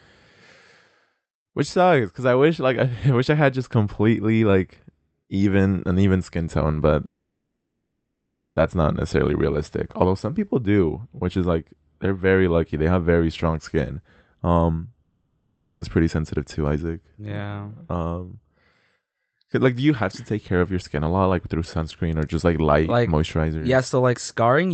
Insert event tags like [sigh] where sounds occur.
which sucks because i wish like [laughs] i wish i had just completely like even an even skin tone but that's not necessarily realistic although some people do which is like they're very lucky they have very strong skin um pretty sensitive too isaac yeah um like, do you have to take care of your skin a lot, like through sunscreen or just like light like, moisturizer? Yeah, so like scarring,